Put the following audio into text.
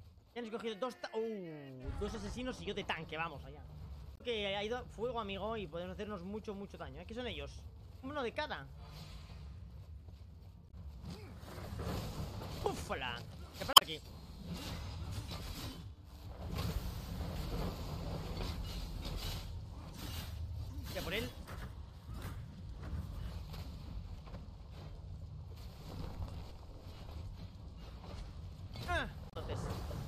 Ya han escogido dos, ¡Uh! dos asesinos y yo de tanque. Vamos allá. que ha ido fuego, amigo, y podemos hacernos mucho, mucho daño. Aquí son ellos? Uno de cada. ¡Ufala! parando aquí. Ya por él. ¡Ah! entonces.